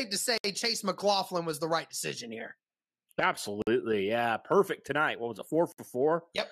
safe to say Chase McLaughlin was the right decision here. Absolutely. Yeah. Perfect tonight. What was it? Four for four? Yep.